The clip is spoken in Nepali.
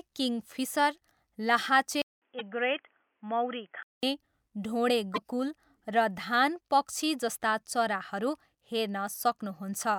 किङ्गफिसर, लाहाँचे, एग्रेट, मौरी खाने, ढोँडे गकुल, र धान पक्षी जस्ता चराहरू हेर्न सक्नुहुन्छ।